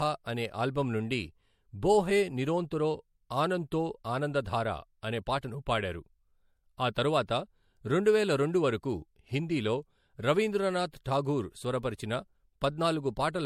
అనే ఆల్బమ్ నుండి 'బోహే నిరోంతరో ఆనంతో ఆనందధారా' అనే పాటను పాడారు, ఆ తరువాత రెండువేల రెండు వరకు హిందీలో రవీంద్రనాథ్ ఠాగూర్ స్వరపరిచిన పద్నాలుగు పాటలను